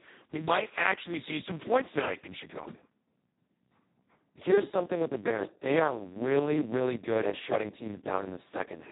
we might actually see some points tonight in Chicago? Here's something with the Bears. They are really, really good at shutting teams down in the second